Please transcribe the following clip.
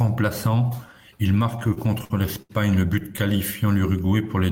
Remplaçant, il marque contre l'Espagne le but qualifiant l'Uruguay pour les